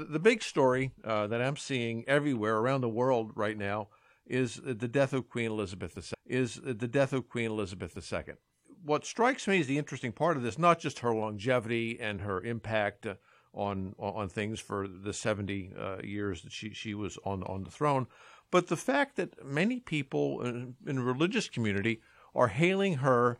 the big story uh, that I'm seeing everywhere around the world right now is the death of Queen Elizabeth II. What strikes me as the interesting part of this, not just her longevity and her impact uh, on on things for the 70 uh, years that she, she was on, on the throne, but the fact that many people in, in religious community are hailing her